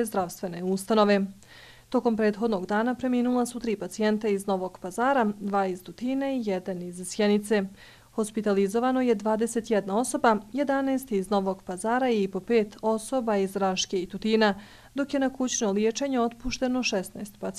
zdravstvene ustanove. Tokom prethodnog dana preminula su tri pacijente iz Novog pazara, dva iz Dutine i jedan iz Sjenice. Hospitalizovano je 21 osoba, 11 iz Novog pazara i po pet osoba iz Raške i Tutina, dok je na kućno liječenje otpušteno 16